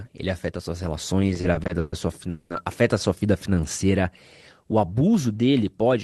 ele afeta suas relações, ele afeta a sua, afeta a sua vida financeira. O abuso dele pode